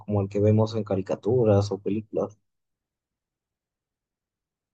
como el que vemos en caricaturas o películas.